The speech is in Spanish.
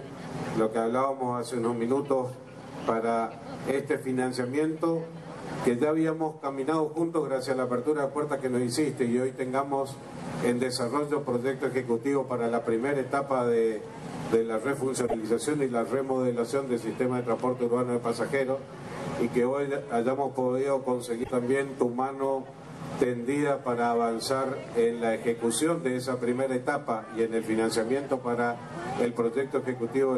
lo que hablábamos hace unos minutos para este financiamiento que ya habíamos caminado juntos gracias a la apertura de puertas que nos hiciste y hoy tengamos en desarrollo proyecto ejecutivo para la primera etapa de la refuncionalización y la remodelación del sistema de transporte urbano de pasajeros y que hoy hayamos podido conseguir también tu mano tendida para avanzar en la ejecución de esa primera etapa y en el financiamiento para el proyecto ejecutivo de